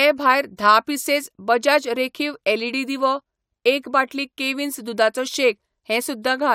ते भायर धा पिसेस बजाज रेखीव एलईडी दिवो, एक बाटली कॅव्हिन्स दुदाचो शेक हें सुध्दां घाल.